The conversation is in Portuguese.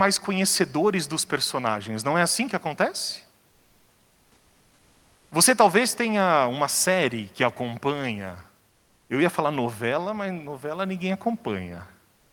mais conhecedores dos personagens. Não é assim que acontece? Você talvez tenha uma série que acompanha. Eu ia falar novela, mas novela ninguém acompanha.